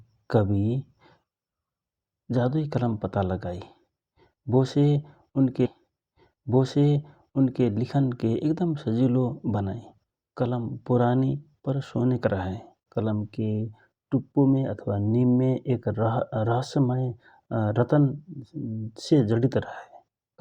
कवि जादुइ कलम पत्ता लगाइ जा से उन के लिख मे बहुत सजिलो हूइगौ । कलम पुरानि पर सोनेक रहए । कलमके टुप्पो मे अथवा निममे एक रहस्यमय रतन से जडित रहए